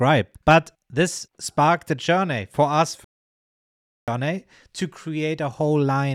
described. But but this sparked the journey for us, first journey to create a whole line